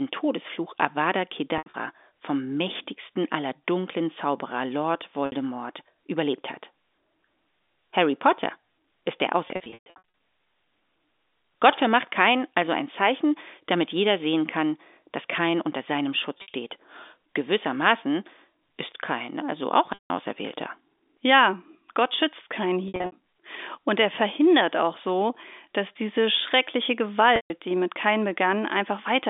Todesfluch Avada Kedavra vom mächtigsten aller dunklen Zauberer Lord Voldemort überlebt hat. Harry Potter ist der Auserwählte. Gott vermacht Kain also ein Zeichen, damit jeder sehen kann, dass Kain unter seinem Schutz steht. Gewissermaßen ist Kain also auch Auserwählter. Ja, Gott schützt keinen hier. Und er verhindert auch so, dass diese schreckliche Gewalt, die mit Kain begann, einfach